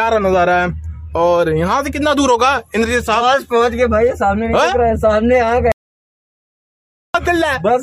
प्यारा नज़ारा है और यहाँ से कितना दूर होगा इंद्रजीत साहब पहुंच गए भाई सामने है, सामने आ गए बात कर रहा है बस